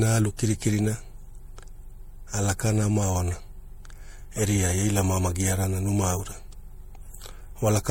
alu kirikirina alakana amaoana eriai eila maama giarana numa aurawalakava